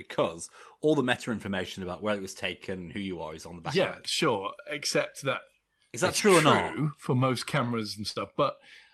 because all the meta information about where it was taken who you are is on the back yeah, sure. Except that. Is that true, true or not? For most cameras and stuff. But